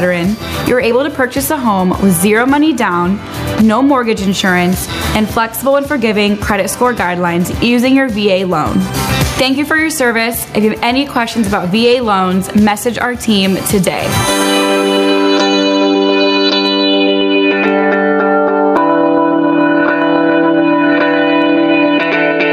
veteran, you're able to purchase a home with zero money down, no mortgage insurance, and flexible and forgiving credit score guidelines using your VA loan. Thank you for your service. If you have any questions about VA loans, message our team today.